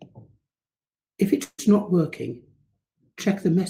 If it's not working, check the